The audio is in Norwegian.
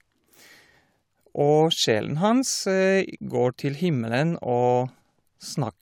Og sjelen hans går til himmelen og snakker